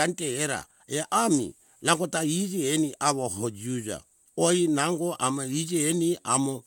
kante era err ami nangota iji jinemi awo fo jiuja ai nango amo iji eni amo